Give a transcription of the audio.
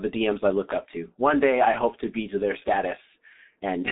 the DMs I look up to. One day I hope to be to their status and